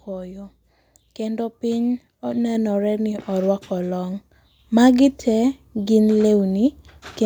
koyo kendo piny onenore ni orwako long' . Magi tee gin lewni